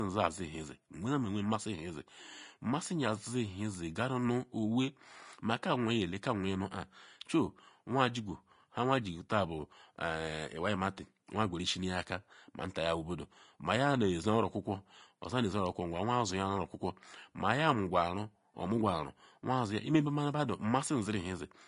nmasiyaziri hezi nyeme we nmasi nu hezi nmazi yazi hezi qaru nu owee maka bu nwo yele ka bu nwo nye nuka choi nwa jiqor nha anwa jigor taa bu hala iwai mati anwa qweru yesineya aka nu budu ma yaleze oro okwukwo one zioro okwukwu nja ma ya suya mu oro-okwu kwo maya mugu aru muqor aru anwa zuya me be badu nmasi zinhe hezi